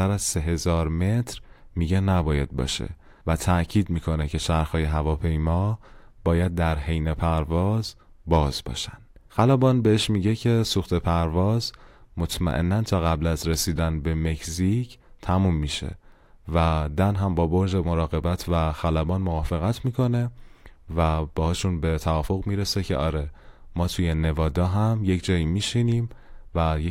از 3000 متر میگه نباید باشه و تاکید میکنه که چرخهای هواپیما باید در حین پرواز باز باشن. خلبان بهش میگه که سوخت پرواز مطمئنا تا قبل از رسیدن به مکزیک تموم میشه و دن هم با برج مراقبت و خلبان موافقت میکنه و باهاشون به توافق میرسه که آره ما توی نوادا هم یک جایی میشینیم و یک